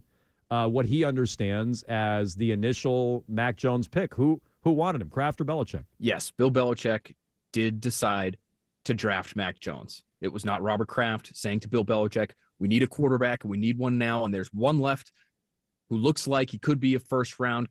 uh, what he understands as the initial Mac Jones pick. Who who wanted him, Kraft or Belichick? Yes, Bill Belichick did decide to draft Mac Jones. It was not Robert Kraft saying to Bill Belichick, "We need a quarterback. We need one now, and there's one left who looks like he could be a first round